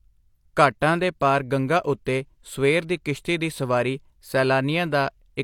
ਘਾਟਾਂ ਦੇ ਪਾਰ ਗੰਗਾ ਉੱਤੇ ਸਵੇਰ ਦੀ ਕਿਸ਼ਤੀ ਦੀ ਸਵਾਰੀ ਸੈਲਾਨੀਆਂ ਦਾ